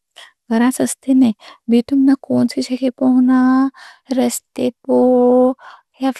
گھران سستے نہیں، تمنا کون سی شکیپ ہونا، رستے پو یا